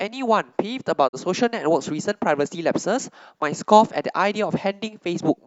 anyone peeved about social network's recent privacy lapses might scoff at the idea of handing Facebook